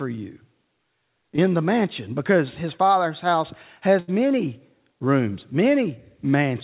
you in the mansion because his father's house has many rooms, many